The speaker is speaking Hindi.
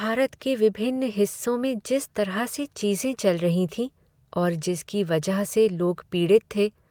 भारत के विभिन्न हिस्सों में जिस तरह से चीज़ें चल रही थीं और जिसकी वजह से लोग पीड़ित थे,